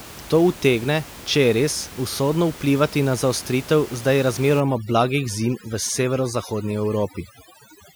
To utegne, če je res, usodno vplivati na zaostritev zdaj razmeroma blagih zim v severozahodni Evropi.